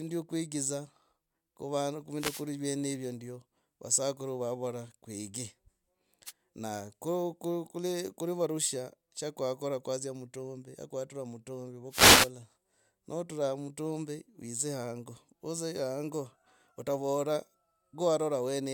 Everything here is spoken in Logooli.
nindio kwegidza kuva. vindu kuri vyeneuyo ndio. Vasakuru vavoro kwigi. Na ko. kuli varusha sha kwa kora kwadzia matumbi. kwatura mutumbi vakuvola. notura mutumbi widze hango. widzi hango watavora huwarora wenera